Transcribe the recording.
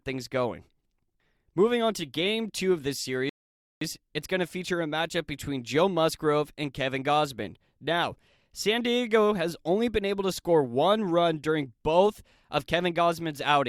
things going. Moving on to game two of this series, it's going to feature a matchup between Joe Musgrove and Kevin Gausman. Now, San Diego has only been able to score one run during both of Kevin Gausman's